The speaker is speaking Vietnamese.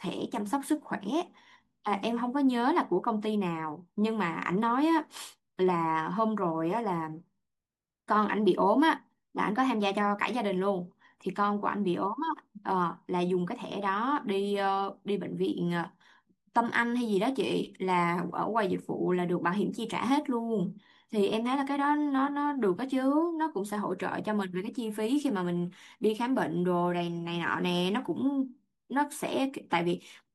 thẻ chăm sóc sức khỏe à, em không có nhớ là của công ty nào nhưng mà ảnh nói á là hôm rồi á là con ảnh bị ốm á là ảnh có tham gia cho cả gia đình luôn thì con của ảnh bị ốm á ờ, là dùng cái thẻ đó đi ờ, đi bệnh viện ờ, Tâm Anh hay gì đó chị là ở quầy dịch vụ là được bảo hiểm chi trả hết luôn thì em thấy là cái đó nó nó được đó chứ nó cũng sẽ hỗ trợ cho mình về cái chi phí khi mà mình đi khám bệnh đồ này này nọ nè nó cũng nó sẽ tại vì